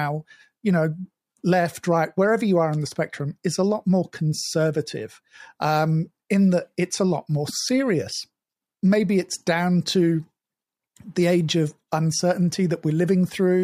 you know left right wherever you are on the spectrum is a lot more conservative um, in that it's a lot more serious maybe it's down to the age of uncertainty that we're living through